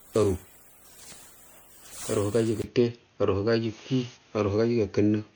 ara higai aru higaiyu gətte aru higaiyu kii aru higaigu ga kənnə